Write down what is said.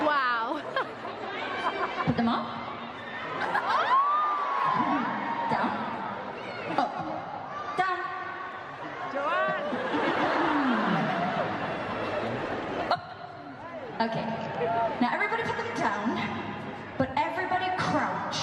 Okay. Now everybody put them down, but everybody crouch